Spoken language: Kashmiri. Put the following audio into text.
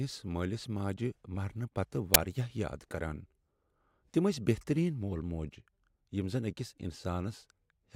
مٲلس ماجہ مرنہٕ پتہٕ واریاہ یاد کران۔ تم ٲسۍ بہترین مول موج یم زن أکِس انسانس